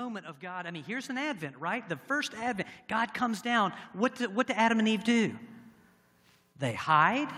moment of God. I mean, here's an advent, right? The first advent, God comes down. What do, what do Adam and Eve do? They hide